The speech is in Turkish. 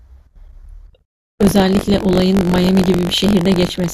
Özellikle olayın Miami gibi bir şehirde geçmesi.